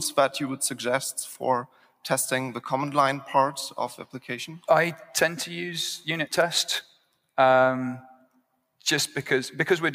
that you would suggest for testing the command line part of application? I tend to use unit test um, just because, because we're